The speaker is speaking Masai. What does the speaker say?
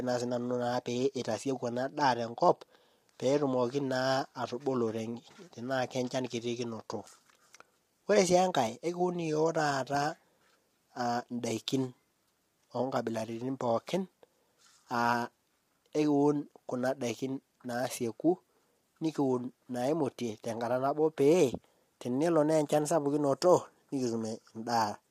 naa sii nanu pee eitasieku enadaa tenkop, peetumoki naa atubulu tenaa ake enchan kiti kinoto. Ore si enkae ekiun yook taata ndaikin oonkabilaritin pookin, aa ekiun kuna daiki naasieku, nikun naimutie tenkata nabo pee tenelo naa enchan sapuk kinoto, nikitum endaa